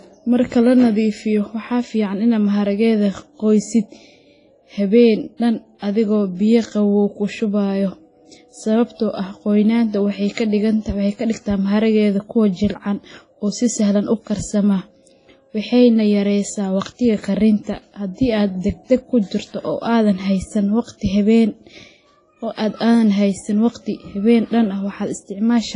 Marka la nadiifiyo, waxa fiican inaad maharagaha qoysid habeen dhan adigoo biyo qabow ku shubaya, sababtoo ah qoynta waxay ka dhigtaa maharageyda kuwo jilicsan oo si sahlan u karsama, waxayna yareysaa waqtiga karinta. Haddii aad degdeg ku jirto oo aadan haysan waqti habeen dhan ah, waxaad isticmaali